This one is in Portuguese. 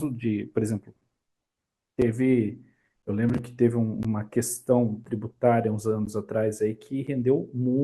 de, por exemplo Teve, eu lembro que teve um- uma questão tributária uns anos atrás aí que rendeu